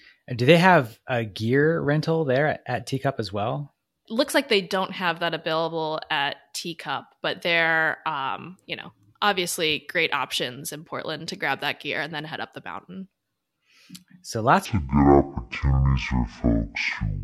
Do they have a gear rental there at, Teacup as well? looks like they don't have that available at Teacup, but they're um, you know obviously great options in Portland to grab that gear and then head up the mountain. So lots of good opportunities for folks who